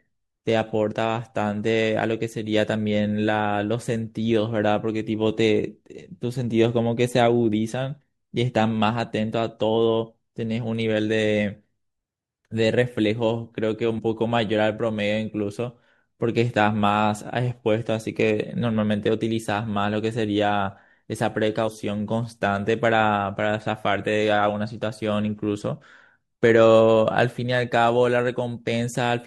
te aporta bastante a lo que sería también la, los sentidos, ¿verdad? Porque tipo te, te- tus sentidos como que se agudizan y están más atentos a todo, tenés un nivel de reflejos, creo que un poco mayor al promedio incluso, porque estás más expuesto, así que normalmente utilizas más lo que sería esa precaución constante para, para zafarte de alguna situación incluso. Pero al fin y al cabo, la recompensa al